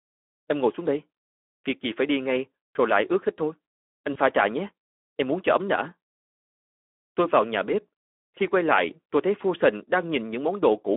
Em ngồi xuống đây. Việc gì phải đi ngay rồi lại ướt hết thôi. Anh pha trà nhé. Em muốn cho ấm đã. Tôi vào nhà bếp. Khi quay lại, tôi thấy Phu Sình đang nhìn những món đồ cũ